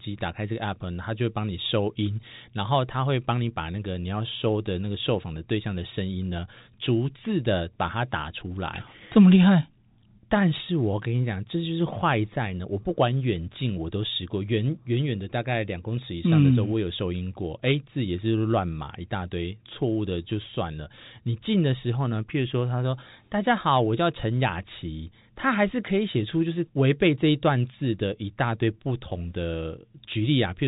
机打开这个 app，它就会帮你收音，然后它会帮你把那个你要收的那个受访的对象的声音呢，逐字的把它打出来，这么厉害。但是我跟你讲，这就是坏在呢。我不管远近，我都试过。远远远的，大概两公尺以上的时候，我有收音过。哎，字也是乱码一大堆，错误的就算了。你近的时候呢，譬如说，他说：“大家好，我叫陈雅琪。”他还是可以写出就是违背这一段字的一大堆不同的举例啊。譬如